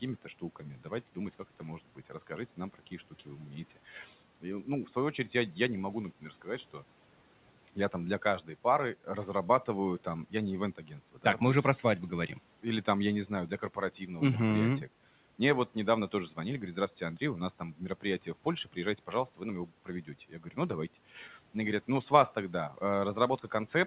такими-то штуками. Давайте думать, как это может быть. Расскажите нам, про какие штуки вы умеете. И, ну, в свою очередь, я, я не могу, например, сказать, что я там для каждой пары разрабатываю там, я не ивент-агентство. Так, да, мы уже про свадьбы говорим. Или там, я не знаю, для корпоративного uh-huh. мероприятия. Мне вот недавно тоже звонили, говорит, здравствуйте, Андрей, у нас там мероприятие в Польше, приезжайте, пожалуйста, вы нам его проведете. Я говорю, ну давайте. Мне говорят, ну с вас тогда э, разработка концепции,